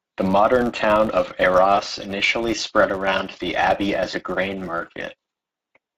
The modern town of Arras initially spread around the abbey as a grain market.